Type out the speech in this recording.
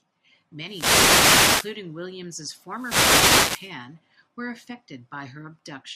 Many people, including Williams' former friends in Japan, were affected by her abduction.